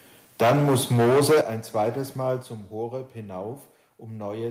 Dann muss Mose ein zweites Mal zum Horeb hinauf, um neue